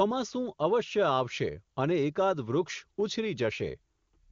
ચોમાસું અવશ્ય આવશે, અને એકાદ વૃક્ષ ઊછરી જશે.